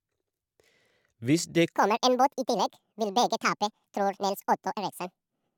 - Hvis det kommer en båt i tillegg, vil begge tape, tror Nils-Otto Eriksen.